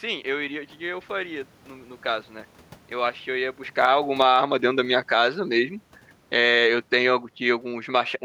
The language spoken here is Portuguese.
sim, eu iria. O que que eu faria no, no caso, né? Eu acho que eu ia buscar alguma arma dentro da minha casa mesmo. É, eu tenho aqui alguns macha-